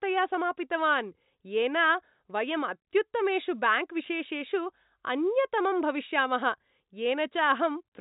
समापितवान् येन वयम् अत्युत्तमेषु ब्याङ्क् विशेषेषु अन्यतमं भविष्यामः, येन च अहं